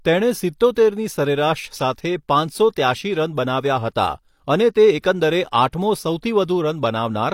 તેણે સિત્તોતેરની સરેરાશ સાથે પાંચસો ત્યાશી રન બનાવ્યા હતા અને તે એકદરે આઠમો સૌથી વધુ રન બનાવનાર